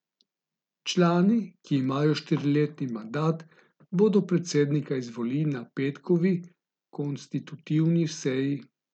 Člani, ki imajo štiriletni mandat, bodo predsednika izvolili na petkovi konstitutivni seji.